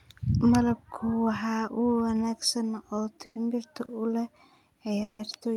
Malabku waa il wanaagsan oo tamar u leh ciyaartoyda.